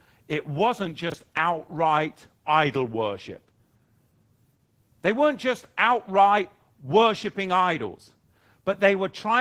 It wasn't just outright idol worship. They weren't just outright worshiping idols, but they were trying